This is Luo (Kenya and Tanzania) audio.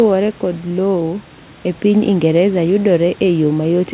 maluwore kod lowo e piny ingereza yudore e yoo mayot